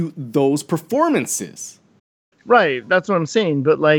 those performances. Right, that's what I'm saying. But like